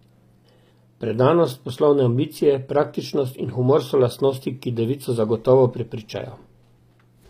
Predanost, poslovne ambicije, praktičnost in humor so lastnosti, ki devico zagotovo prepričajo.